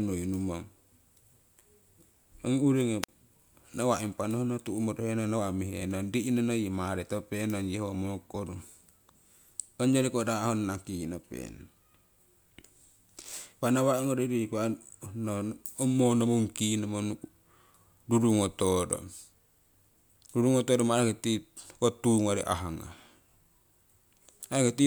niu numong. Ongi uriingi nawa' impa nonohno tu'morohenong nawa' mihenong ri'nono yii marito penong, ho ngong moo kokorumo, ongyori ko raa'honna kiinopenong. Impa awa' ngori riku ong moo nomung kinomo nuku rurugnoto rong, rurungotoromo ai roki tii ong tuu ngori aah' gah ai roki tii